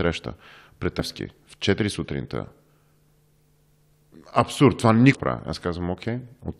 среща пред Невски в 4 сутринта, абсурд, това никога направя. Аз казвам, окей,